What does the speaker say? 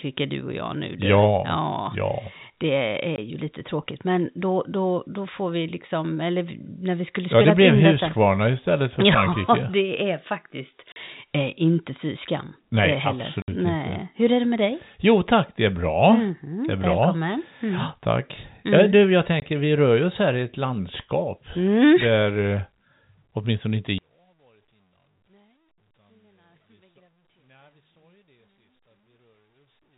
du och jag nu. Du. Ja, ja, ja det är ju lite tråkigt, men då, då, då får vi liksom, eller när vi skulle spela in detta. Ja, det blev Huskvarna detta. istället för Frankrike. Ja, det är faktiskt eh, inte Fyskan. skam. Nej, absolut Nej. inte. Hur är det med dig? Jo tack, det är bra. Mm -hmm. Det är bra. Välkommen. Mm. tack. Eh, mm. Ja, du, jag tänker, vi rör ju oss här i ett landskap mm. där eh, åtminstone inte jag har varit innan. Nej, utan, du menar eh, med graviditeten? Nej, vi sa ju det mm, sist, att vi mm. rör oss